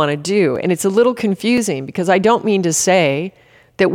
want to do. And it's a little confusing because I don't mean to say, that